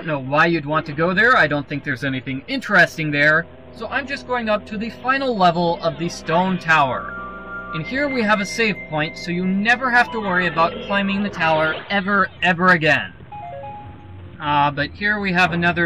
know why you'd want to go there, I don't think there's anything interesting there, so I'm just going up to the final level of the Stone Tower. And here we have a save point, so you never have to worry about climbing the tower ever, ever again. Ah, uh, but here we have another